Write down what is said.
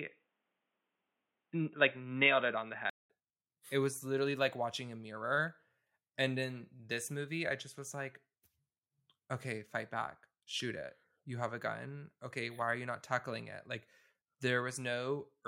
n- like, nailed it on the head. It was literally like watching a mirror. And in this movie, I just was like, okay, fight back, shoot it. You have a gun. Okay, why are you not tackling it? Like, there was no